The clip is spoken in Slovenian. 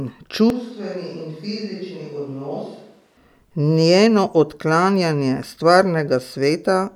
čustveni in fizični odnos, njeno odklanjanje stvarnega sveta